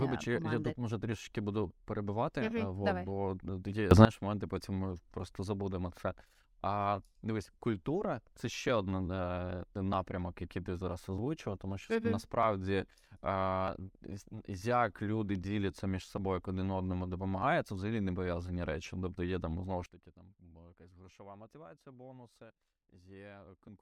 вибач, я тут може трішечки буду перебивати, mm-hmm, бо є знаєш моменти, потім ми просто забудемо це. А дивись, культура це ще один е, напрямок, який ти зараз озвучував, тому що насправді а, як люди діляться між собою, як один одному допомагає, це взагалі не пов'язані речі. Тобто є там знову ж таки там якась грошова мотивація, бонуси, є